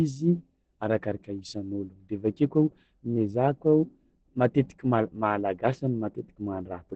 izy arakaraka isan'ôlogno de avy ake koa a miezaha koa o matetiky mal- malagasy zany matetiky magnano raha tô